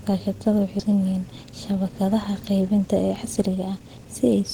iskaashatada waxay tiirsan yihiin shabakadaha qaybinta ee casriga ah si ay